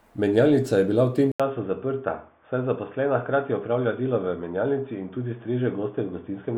Menjalnica je bila v tem času zaprta, saj zaposlena hkrati opravlja delo v menjalnici in tudi streže goste v gostinskem